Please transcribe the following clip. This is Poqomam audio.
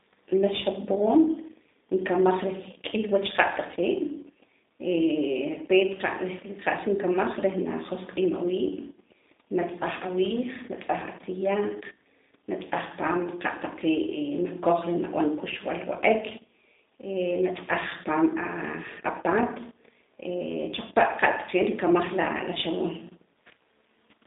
La xapoon nkamaj reh k'ih wach qa' taqee' peet reh qa'sa nkamaj reh najosq'iim awiib' natz'aj awiij natz'aj atziyaaq natz'aj paam qa' taqee' nakoj reh nab'an k'uxb'al wa'ek natz'aj paam apaat choqpa' qa' taqee' nrikamaj la xab'oon